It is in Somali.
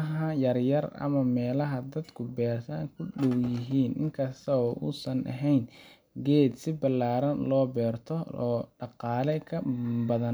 yaryar ama meelaha dadku beerta ku dhaw yihiin, inkasta oo uusan ahayn geed si ballaaran loo beerto oo dhaqaale ka badan